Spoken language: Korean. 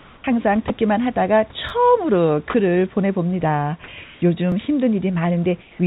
항상 듣기만 하다가 처음으로 글을 보내봅니다. 요즘 힘든 일이 많은데